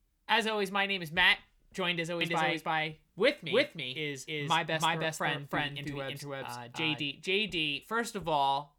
As always, my name is Matt, joined as always by, with me is my best th- friend through the interwebs, uh, JD. JD, first of all,